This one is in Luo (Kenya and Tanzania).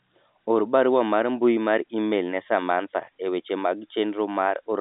or barua mar mbui mar email ne Samantha eweche mag chenro mar